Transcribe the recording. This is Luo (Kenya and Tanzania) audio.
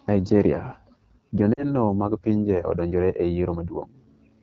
Nigeria; joneno mag pinje odonjore e yiero maduong'.